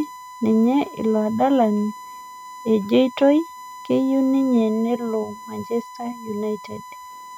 ninye ilo adalani ejeitoi keyieu ninye nelo manchester United